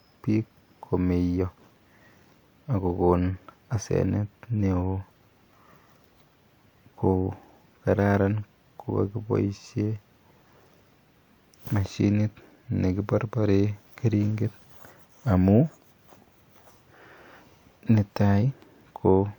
piik komeya ak kokon asenet ne oo. Ko kararan ko kakipasie mashinit ne kiparpare keringet amu netai' ko